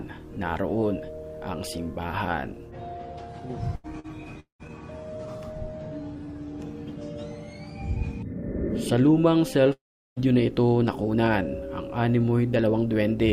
naroon ang simbahan. Oof. Sa lumang cellphone video na ito nakunan ang animoy dalawang duwende